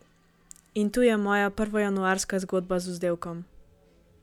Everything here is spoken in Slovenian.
In tu je moja prvojanuarska zgodba z vzdevkom.